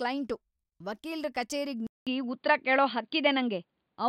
Client! ವಕೀಲ್ರ ಕಚೇರಿಗ್ ನುಗ್ಗಿ ಉತ್ರ ಕೇಳೋ ಹಕ್ಕಿದೆ ನಂಗೆ!